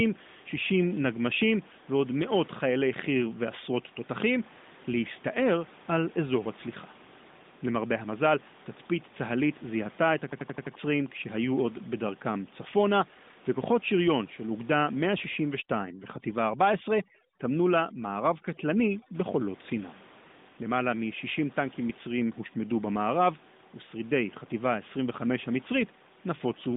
60 נגמשים ועוד מאות חיילי חי"ר ועשרות תותחים, להסתער על אזור הצליחה. למרבה המזל, תצפית צהלית זיהתה את הכוחות המצרים כשהיו עוד בדרכם צפונה, וכוחות שריון של אוגדה 162 וחטיבה 14 טמנו לה מערב קטלני בחולות סיני. למעלה מ-60 טנקים מצרים הושמדו במערב, ושרידי חטיבה 25 המצרית נפוצו